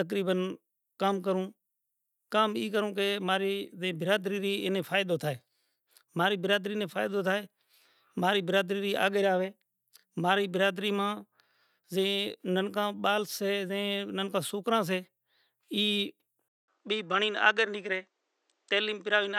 تقریباً کام کروں۔ کام ای کروں کہ ماری رے برادری رے فائدو تھائے۔ ماری برادری رے فائدو تھائے۔ ماری برادری آگل آھے۔ ماری برادری ما جی نمکا بال صحیح رے نمکا سوکرا صحیح رے ای بھی بھنڑین آگڑ نکلے۔ ٹیلنگ پرا